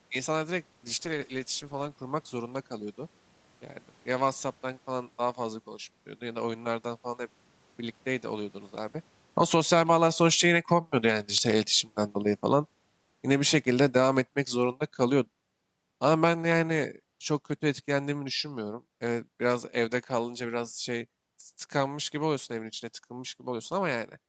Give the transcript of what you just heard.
İnsanlar direkt dijital il- iletişim falan kurmak zorunda kalıyordu. Yani ya WhatsApp'tan falan daha fazla konuşmuyordu ya da oyunlardan falan hep birlikteydi oluyordunuz abi. Ama sosyal bağlar sonuçta yine kopmuyordu yani dijital iletişimden dolayı falan. Yine bir şekilde devam etmek zorunda kalıyordu. Ama ben yani çok kötü etkilendiğimi düşünmüyorum. Evet biraz evde kalınca biraz şey tıkanmış gibi oluyorsun evin içine tıkılmış gibi oluyorsun ama yani,